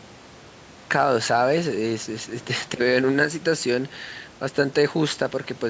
Está complicado, ¿sabes? Es, es- es- te, te veo en una situación bastante justa porque pues